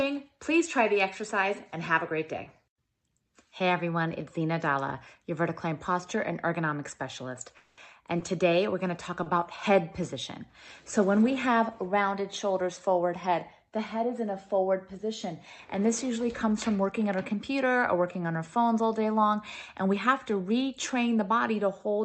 Please try the exercise and have a great day. Hey everyone, it's Zeena Dhalla, your VerticAlign posture and ergonomic specialist. And today we're gonna talk about head position. So when we have rounded shoulders, forward head, the head is in a forward position. And this usually comes from working at our computer or working on our phones all day long. And we have to retrain the body to hold